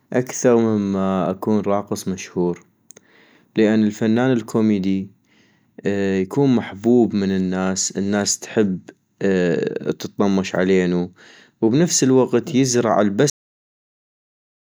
اكثر مما أكون راقص مشهور - لان الفنان الكوميدي يكون محبوب من الناس ، الناس تحب تطمش علينو ، وبنفس الوقت يزرع البسمة